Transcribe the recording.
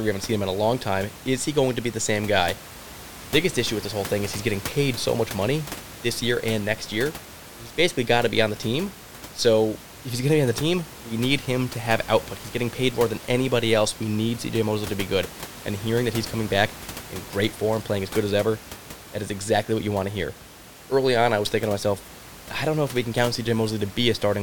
We haven't seen him in a long time. Is he going to be the same guy? The biggest issue with this whole thing is he's getting paid so much money this year and next year. He's basically got to be on the team. So if he's going to be on the team, we need him to have output. He's getting paid more than anybody else. We need CJ Mosley to be good. And hearing that he's coming back in great form, playing as good as ever, that is exactly what you want to hear early on, I was thinking to myself, I don't know if we can count CJ Mosley to be a starting